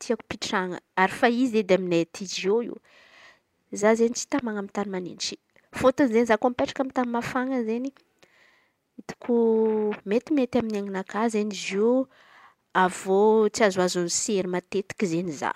tiako pitrahan̈a ary efa izy edy aminay aty zô io za izen̈y tsy taman̈a amy tan̈y man̈itsy. Fôtony izen̈y za ko mipetraka amy tan̈y mafana izen̈y hitako mety mety aminy ainakà izen̈y izy io. Avy eo tsy azoazon'ny sery matetiky izen̈y za